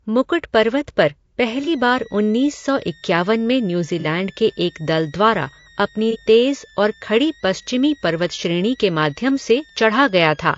मुकुट पर्वत पर पहली बार उन्नीस सौ इक्यावन में न्यूज़ीलैन्ड के एक दल द्वारा अपनी तेज़ और खड़ी पश्चिमी पर्वतश्रेणी के माध्यम से चढ़ा गया था।